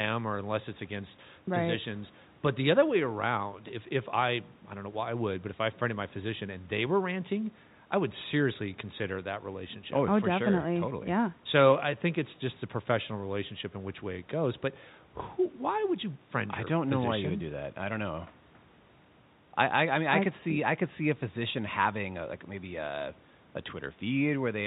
them or unless it's against right. physicians. But the other way around, if, if I, I don't know why I would, but if I friended my physician and they were ranting, I would seriously consider that relationship. Oh, oh for definitely. sure. Totally. Yeah. So I think it's just the professional relationship and which way it goes. But who, why would you friend I don't know physician? why you would do that. I don't know. I, I, I mean, I, I could see, I could see a physician having a, like maybe a, a Twitter feed where they